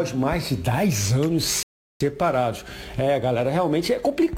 mais de 10 anos separados. É, galera, realmente é complicado,